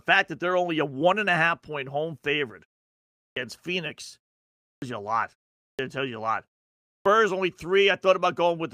fact that they're only a one and a half point home favorite against Phoenix tells you a lot. you tells you a lot. Spurs only three. I thought about going with the